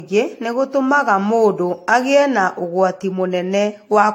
mũingĩ nĩ gũtũmaga mũndũ agĩe na ũgwati mũnene wa